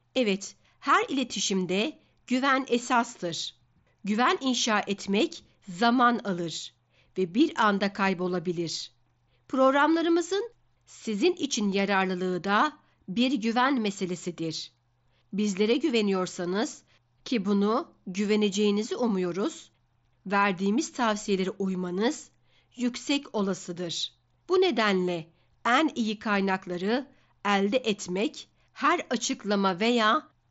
Evet, her iletişimde güven esastır. Güven inşa etmek zaman alır ve bir anda kaybolabilir. Programlarımızın sizin için yararlılığı da bir güven meselesidir. Bizlere güveniyorsanız ki bunu güveneceğinizi umuyoruz, verdiğimiz tavsiyelere uymanız yüksek olasıdır. Bu nedenle en iyi kaynakları elde etmek her açıklama veya